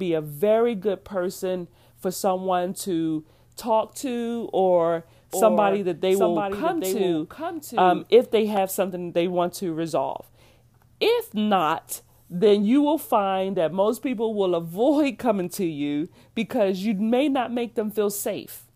be a very good person for someone to talk to or somebody that they will come to um, if they have something they want to resolve. If not, then you will find that most people will avoid coming to you because you may not make them feel safe.